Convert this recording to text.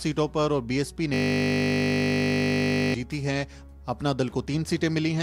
सीटों पर और बीएसपी ने जीती हैं अपना दल को तीन सीटें मिली हैं